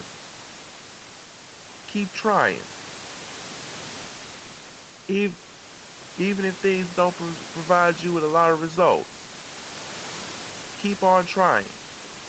Keep trying. Even, even if things don't provide you with a lot of results, keep on trying.